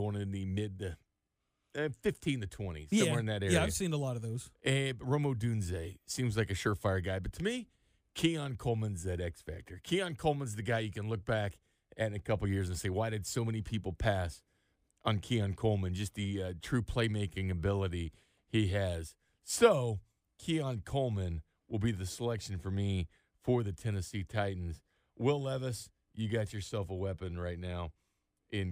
going in the mid to uh, 15 to 20, yeah. somewhere in that area. Yeah, I've seen a lot of those. Uh, Rome Odunze seems like a surefire guy, but to me, Keon Coleman's that X factor. Keon Coleman's the guy you can look back at in a couple years and say, why did so many people pass on Keon Coleman? Just the uh, true playmaking ability he has. So, Keon Coleman will be the selection for me for the Tennessee Titans. Will Levis, you got yourself a weapon right now in